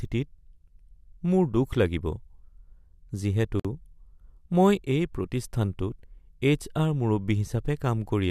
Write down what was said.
অনুপস্থিতিত মোৰ দুখ লাগিব যিহেতু মই এই প্ৰতিষ্ঠানটোত এইচআৰ মুৰব্বী হিচাপে কাম কৰি